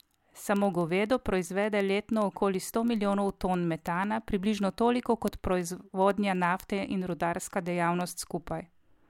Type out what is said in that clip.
Samo govedo proizvede letno okoli sto milijonov ton metana, približno toliko kot proizvodnja nafte in rudarska dejavnost skupaj.